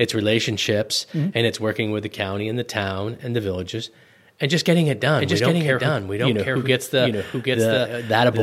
it's relationships, mm-hmm. and it's working with the county and the town and the villages, and just getting it done. We don't care who you know who gets the the uh, that a